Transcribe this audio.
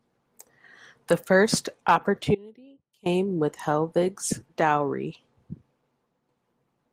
The first opportunity came with Helvig's dowry.